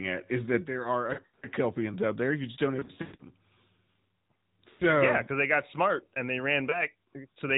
at, is that there are a ton of Kelpians out there. You just don't ever see them. So yeah, because they got smart and they ran back so they